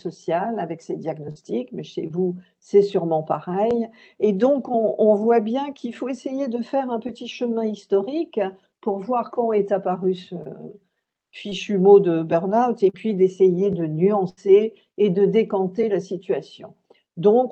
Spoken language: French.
sociale avec ses diagnostics, mais chez vous, c'est sûrement pareil. Et donc, on, on voit bien qu'il faut essayer de faire un petit chemin historique pour voir quand est apparu ce fichu mot de burn-out et puis d'essayer de nuancer et de décanter la situation. Donc,